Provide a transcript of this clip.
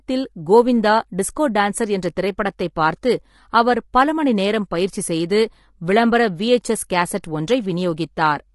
Govinda disco dancer என்ற திரைப்படத்தைப் பார்த்து, அவர் பல மணி நேரம் பயிற்சி செய்து, விளம்பர விஎச்எஸ் கேசட் ஒன்றை விநியோகித்தார்.